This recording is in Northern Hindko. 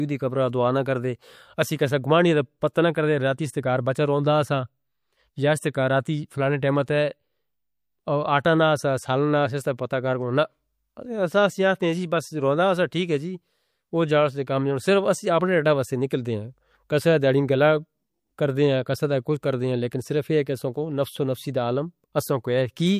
دی قبرہ دعا نہ کر دے ہیں، ہم کیسا گمانیہ دا پتہ نہ کر دے ہیں۔ راتیس تکار بچہ روندہ ہے، یا استکار راتیس فلانے ٹائم تے، آٹا نہ ہے، سالن نہ ہے، اس سے پتہ کار کونہ، ہم سیاستیں جی بس روندہ ہیں، ٹھیک ہے جی، وہ جھال سے کام جارہے ہیں، صرف ہم اپنے اڈھا بس سے نکل دے ہیں، کسی دا ڈیڈنگ گلہ کر دے ہیں، کسی دا کچھ کر دے ہیں، لیکن صرف یہ کہ سانوں کو نفس و نفسی دا علم، سانوں کو یہ ہے کہ